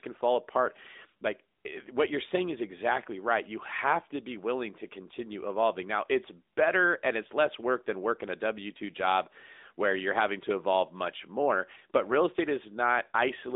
can fall apart. Like what you're saying is exactly right. You have to be willing to continue evolving. Now, it's better and it's less work than working a W 2 job where you're having to evolve much more. But real estate is not isolated